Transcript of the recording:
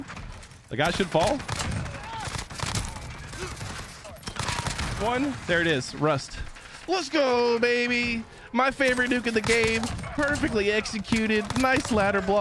The guy should fall. One. There it is. Rust. Let's go, baby. My favorite nuke in the game. Perfectly executed. Nice ladder block.